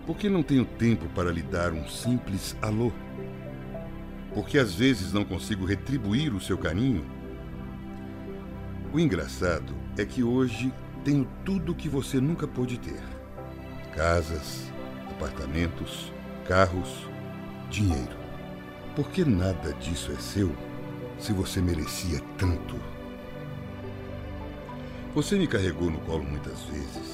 Por que não tenho tempo para lhe dar um simples alô? Por que às vezes não consigo retribuir o seu carinho? O engraçado é que hoje tenho tudo o que você nunca pôde ter: casas, apartamentos, carros, dinheiro porque nada disso é seu se você merecia tanto. Você me carregou no colo muitas vezes.